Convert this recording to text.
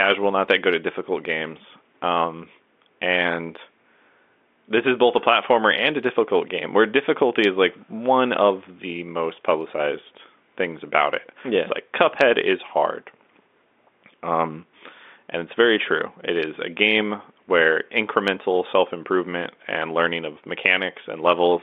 casual, not that good at difficult games, um, and this is both a platformer and a difficult game where difficulty is like one of the most publicized things about it. Yeah. It's like Cuphead is hard. Um, and it's very true. It is a game where incremental self improvement and learning of mechanics and levels